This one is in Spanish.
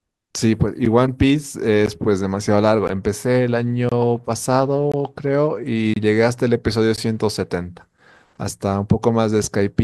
Sí, pues, y One Piece es pues demasiado largo. Empecé el año pasado, creo, y llegué hasta el episodio ciento setenta. hasta un poco más de Skypiea